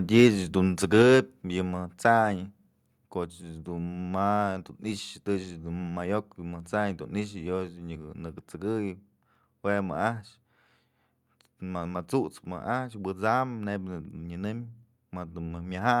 madyë ëch dun t'sëkëbyë yëmëk t'sandyëkoch dun ma'a dun i'ixë tëch dun may ok mëjk t'sandyë yoyë nëkë t'sëkëy jue mëjk a'ax ma mët'sup mëjk a'ax, wët'sam neyb nak da dun nyënëm madë mëjk